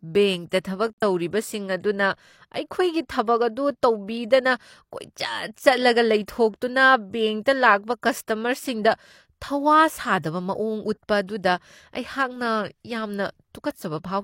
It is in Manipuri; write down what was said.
ꯕꯦꯡꯛꯇ ꯊꯕꯛ ꯇꯧꯔꯤꯕꯁꯤꯡ ꯑꯗꯨꯅ ꯑꯩꯈꯣꯏꯒꯤ ꯊꯕꯛ ꯑꯗꯨ ꯇꯧꯕꯤꯗꯅ ꯀꯣꯏꯆꯠ ꯆꯠꯂꯒ ꯂꯩꯊꯣꯛꯇꯨꯅ ꯕꯦꯡꯛꯇ ꯂꯥꯛꯄ ꯀꯁꯇꯃꯔꯁꯤꯡꯗ ꯊꯧꯋꯥ ꯁꯥꯗꯕ ꯃꯑꯣꯡ ꯎꯠꯄ ꯑꯗꯨꯗ ꯑꯩꯍꯥꯛꯅ ꯌꯥꯝꯅ ꯇꯨꯀꯠꯆꯕ ꯐꯥꯎꯈꯤ